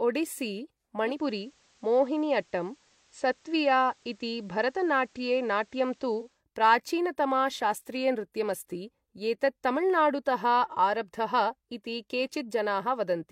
Odissi, Manipuri, Mohiniyattam, Sattriya, इ्ति भरत नाट्ये नाट्यं तु प्राचीनतमा शास्त्रीयनृत्यमस्ति एतत् तमिळुनाडुतः आरब्धः इति केचित् जनाः वदन्ति ।